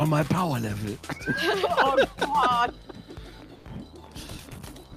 on my power level. oh Gott.